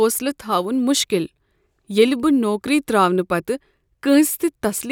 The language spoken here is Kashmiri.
حوصلہٕ تھاون مُشکل ییٚلہ بہٕ نوکری ترٛاوٕنہٕ پتٕہ کٲنٛسہ تہِ تسلیم